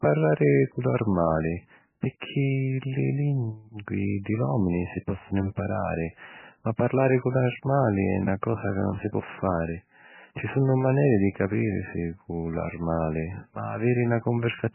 parrari cu l’armali, picchì li lingui di l'òmini si ponnu mparari, ma parlari cu l’armali è na cosa ca non si po fari. Ci sunnu maneri di capìrisi cu l’armali, ma aviri na cunversazioni